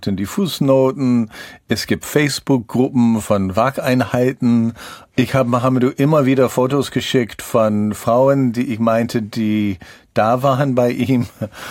in die Fußnoten, es gibt Facebook-Gruppen von Wageinheiten. Ich habe Mohamedou immer wieder Fotos geschickt von Frauen, die ich meinte, die da waren bei ihm.